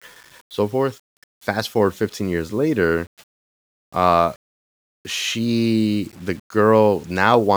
so forth fast forward 15 years later uh she the girl now wants